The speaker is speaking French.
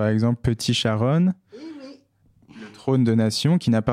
exemple Petit Charonne. Le trône de nation qui n'appartenait